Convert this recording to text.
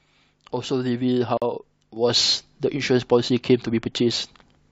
also revealed how was the insurance policies came to be purchased